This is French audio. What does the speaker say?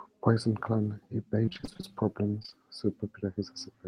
Poison Clan et Bytches with Problems se popularisent à cette